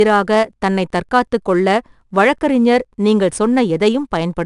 எதிராக தன்னை தற்காத்துக் கொள்ள வழக்கறிஞர் நீங்கள் சொன்ன எதையும்